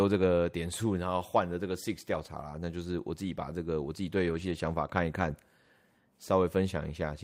这个点数，然后换的这个 six 调查啦，那就是我自己把这个我自己对游戏的想法看一看，稍微分享一下，其